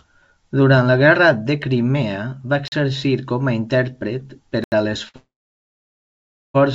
Durant la Guerra de Crimea, va exercir com a intèrpret per a les